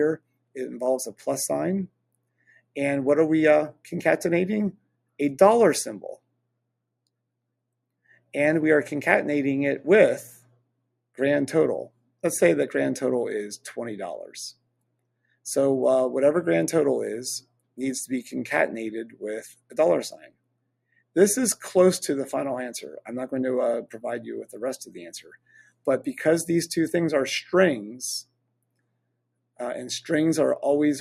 year. It involves a plus sign. And what are we uh, concatenating? A dollar symbol. And we are concatenating it with grand total. Let's say that grand total is $20. So uh, whatever grand total is, needs to be concatenated with a dollar sign. This is close to the final answer. I'm not going to uh, provide you with the rest of the answer. But because these two things are strings, uh, and strings are always